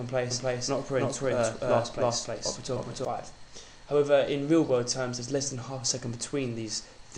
place, and Opera in uh, last place, Opera 12.5. However, in real world terms, there's less than half a second between these